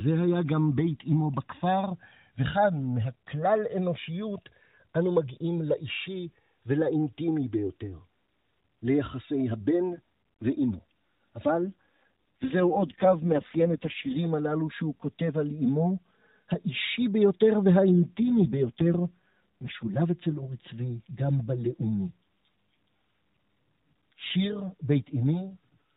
כזה היה גם בית אמו בכפר, וכאן, מהכלל אנושיות, אנו מגיעים לאישי ולאינטימי ביותר, ליחסי הבן ואימו. אבל, וזהו עוד קו מאפיין את השירים הללו שהוא כותב על אמו, האישי ביותר והאינטימי ביותר משולב אצל אורי צבי גם בלאומי. שיר בית אמי